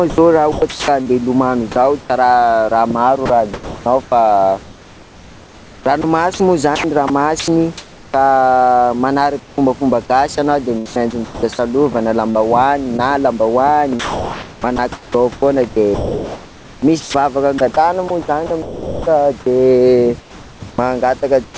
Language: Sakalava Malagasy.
zao, raha ohatra ka ande hilomano zao tsa raha raha maro raha ndesinao, fa ranomasy moa zany raha masiny ka manaraka fombafomba gasy ianao de tsy maintsy mitondra salova na lambahoany, na lambahoany, manahaky zao foana, de misy vavaka angatahana moa zany amin'io, ka de mangataka